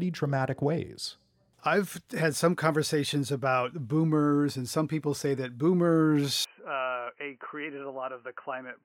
dramatic ways. I've had some conversations about boomers, and some people say that boomers uh, a created a lot of the climate